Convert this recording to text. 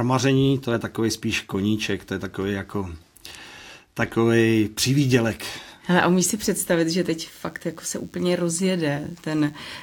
farmaření, to je takový spíš koníček, to je takový jako takový přivídělek. Hele, a umíš si představit, že teď fakt jako se úplně rozjede ten e,